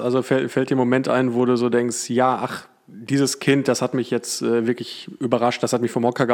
Also fällt, dir ein Moment ein, wo du so denkst, ja, ach, dieses Kind, das hat mich jetzt äh, wirklich überrascht, das hat mich vom Hocker